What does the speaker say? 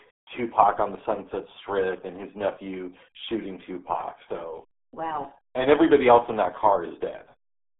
Tupac on the Sunset Strip and his nephew shooting Tupac. So wow. And everybody else in that car is dead.